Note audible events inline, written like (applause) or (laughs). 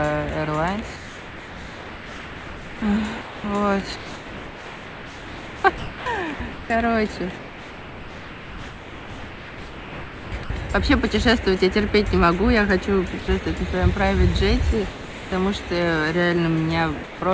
Airlines. Вот. (laughs) Короче. Вообще путешествовать я терпеть не могу. Я хочу путешествовать на своем private джете, потому что реально меня